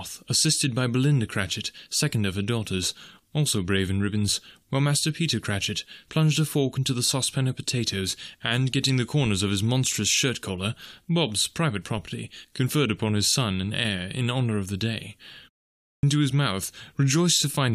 assisted by Belinda Cratchit, second of her daughters, also brave in ribbons, while Master Peter Cratchit plunged a fork into the saucepan of potatoes, and, getting the corners of his monstrous shirt collar, Bob's private property, conferred upon his son and heir in honour of the day, into his mouth, rejoiced to find